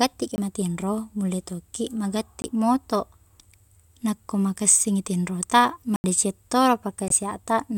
magattikiq matinro mulle to ki magatti motoq nakko makessing i tinrota madeceng toro pakkasihattaq